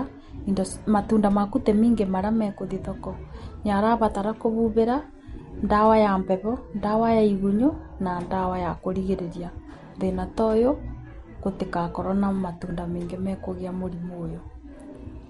matunda maku ti maingĩ marĩa megũthiĩ thoko. Nĩ arabatara kũbũbĩra ndawa ya mbegũ, ndawa ya igunyũ na ndawa ya kũrigĩriria thĩna ta ũyũ gũtigakorwo na matunda maingĩ mekũgĩa mũrimũ ũyũ.